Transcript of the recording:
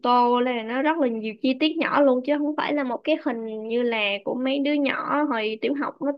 tô là nó rất là nhiều chi tiết nhỏ luôn chứ không phải là một cái hình như là của mấy đứa nhỏ hồi tiểu học nó